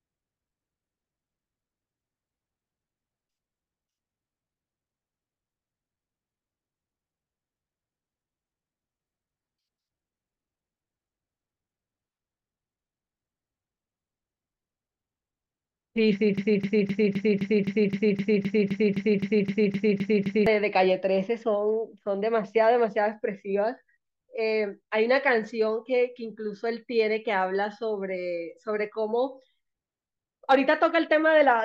Sí, sí, de, de Calle trece son, son demasiado, demasiado expresivas. Eh, hay una canción que, que incluso él tiene que habla sobre, sobre cómo, ahorita toca el tema de, la,